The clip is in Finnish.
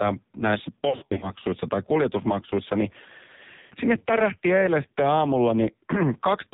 näissä postimaksuissa tai kuljetusmaksuissa, niin sinne tärähti eilen sitten aamulla niin 2000